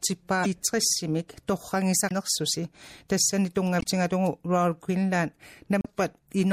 киитриссимик торрангисақалерсиманерсуси тассани тунгавилерсуутингалугу Royal Queensland